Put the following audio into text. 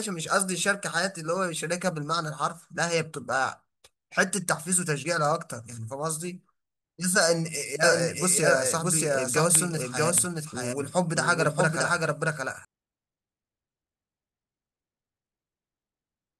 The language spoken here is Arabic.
باشا مش قصدي شركة حياتي اللي هو شريكها بالمعنى الحرفي لا هي بتبقى حتة تحفيز وتشجيع لا اكتر يعني فاهم قصدي لسه ان إيه، يا- بص يا صاحبي الجواز سنة حياة والحب ده حاجة ربنا خلقها